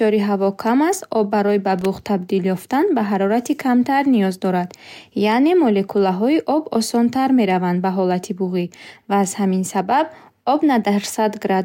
фишори ҳаво кам аст, об барои ба буғ табдил ёфтан ба ҳарорати камтар ниёз дорад. Яъне, молекулаҳои об осонтар мераванд ба ҳолати буғӣ, ва аз ҳамин сабаб об на дар сад